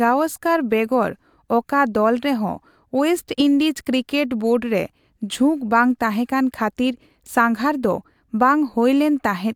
ᱜᱟᱣᱚᱥᱠᱟᱨ ᱵᱮᱜᱚᱨ ᱚᱠᱟ ᱫᱚᱞ ᱨᱮᱦᱚ ᱳᱭᱮᱥᱴ ᱤᱱᱰᱤᱡᱽ ᱠᱨᱤᱠᱮᱴ ᱵᱳᱨᱰ ᱨᱮ ᱡᱷᱩᱸᱠ ᱵᱟᱝ ᱛᱟᱦᱮᱠᱟᱱ ᱠᱷᱟᱛᱤᱨ ᱥᱟᱜᱷᱟᱨ ᱫᱚ ᱵᱟᱝ ᱦᱳᱭᱞᱮᱱ ᱛᱟᱦᱮᱫ